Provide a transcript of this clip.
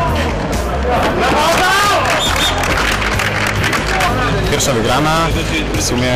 Brawo! Pierwsza wygrana, w sumie